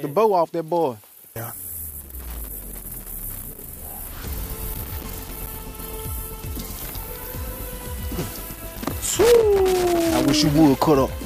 yeah. the bow off that boy. wish you would cut up.